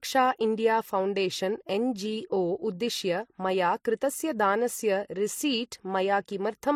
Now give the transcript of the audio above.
India foundation NGO. उद्दिश्य मया कृतस्य दानस्य रिसीट् मया किमर्थं